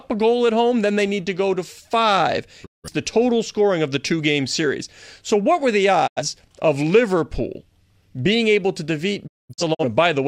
a goal at home, then they need to go to five. the total scoring of the two game series. So, what were the odds of Liverpool being able to defeat Barcelona? By the